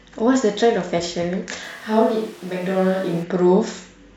what's the trend of fashion how did mcdonald improve